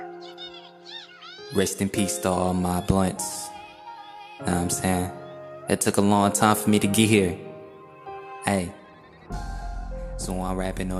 Rest in peace to all my blunts. Know what I'm saying? It took a long time for me to get here. Hey. So I'm rapping on